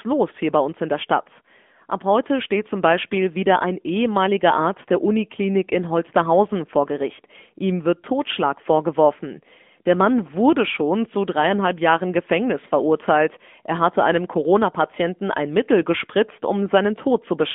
los hier bei uns in der Stadt. Ab heute steht zum Beispiel wieder ein ehemaliger Arzt der Uniklinik in Holsterhausen vor Gericht. Ihm wird Totschlag vorgeworfen. Der Mann wurde schon zu dreieinhalb Jahren Gefängnis verurteilt. Er hatte einem Corona-Patienten ein Mittel gespritzt, um seinen Tod zu